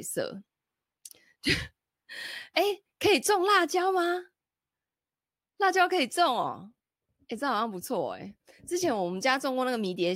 色。哎，可以种辣椒吗？辣椒可以种哦，哎，这好像不错哎。之前我们家种过那个迷迭